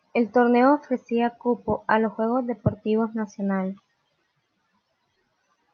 El torneo ofrecía cupo a los Juegos Deportivos Nacionales.